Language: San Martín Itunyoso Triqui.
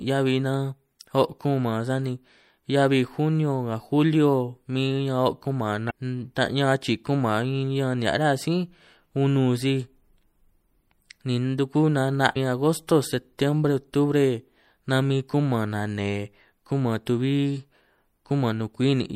hiabi nan o' kuman, sani hiabi juniu nga juliu min ñan o' kuman ta ñan achii kuman bin ñan nihia' ra sí unun sij ni duku nan 'na' min agosto, septiembre, octubre nan min kuman nane kuman tu'bbi kuman nukwi nin',